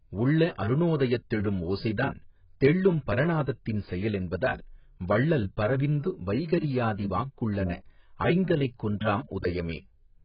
உள்ள அருணோதயத்தெழும் ஓசைதான் தெள்ளும் பரநாதத்தின் செயலென்பதால் வள்ளல் பரவிந்து வைகரி யாதிவாக் குள்ளன ஐங்கலைக் கொன்றாம் உதயமே.